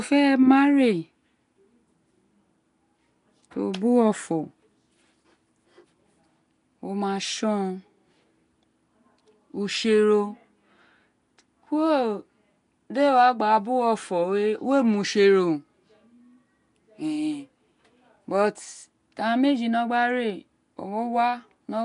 fé tí o bu uwu fo wo ma tson utse ro kuro di ee wa gba bu uwo fó we we mí utse roo ti aghan meji no gba re owun wo wa ni